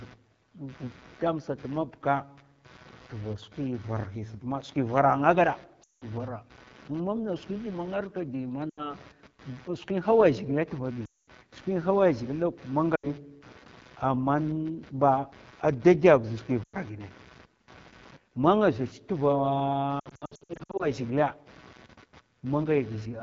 gudam sat mab ka tva skwi varhi sat ma. skwi var a nga gwada, vara a. mam na skwi ɗi mana nga rikka di mana skwin hawa zhigikè a tva bi, skwin hawa zhigilè nènga mangayèèk aman ba tè dè vzi skwi vara ginè. man ngaza chu tva a skwin hawa zhigilɓ mangayèèk